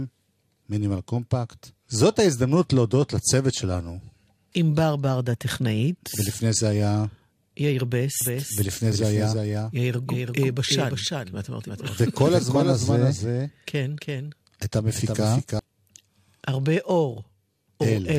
מינימל קומפקט. זאת ההזדמנות להודות לצוות שלנו. עם בר ברדה טכנאית. ולפני זה היה... יאיר בסט. ולפני זה היה... יאיר אה, בשן, כמעט אמרתי. וכל הזמן הזה... כן. הייתה מפיקה. הרבה אור. אוראל